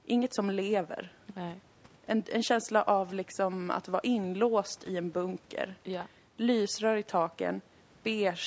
Inget som lever. Nej. En, en känsla av liksom att vara inlåst i en bunker. Ja. Lysrör i taken,